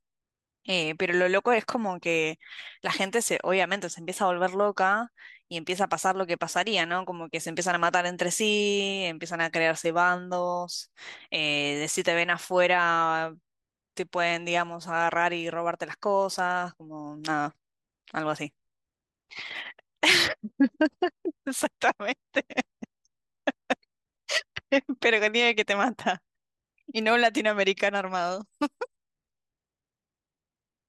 Eh, pero lo loco es como que la gente se, obviamente, se empieza a volver loca y empieza a pasar lo que pasaría, ¿no? Como que se empiezan a matar entre sí, empiezan a crearse bandos, eh, de si te ven afuera te pueden, digamos, agarrar y robarte las cosas, como nada, algo así. Exactamente. Pero que tiene que te mata. Y no un latinoamericano armado.